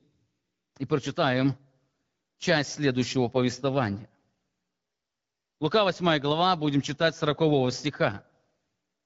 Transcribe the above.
и прочитаем часть следующего повествования. Лука 8 глава, будем читать 40 стиха.